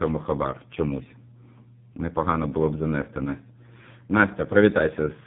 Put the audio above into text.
цьому хабар чомусь. Непогано було б занести Настя. Настя, привітайся